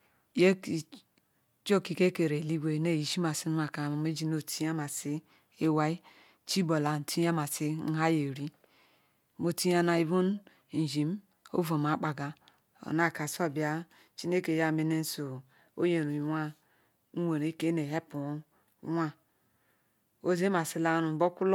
chi-okike nkere eligww neh eyishi nu masi akah nji nah etiya masi lwai chibula ntia masi nhe ayi-Jo- ori nmetiyama even njim ovu omah kpaga onaka su obia chineke yah su omenem oyere wah nwere ke neh heepu nwah oze iwai